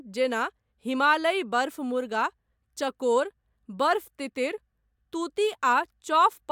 जेना हिमालयी बर्फमुर्गा, चकोर, बर्फ तितिर, तूती आ चॉफ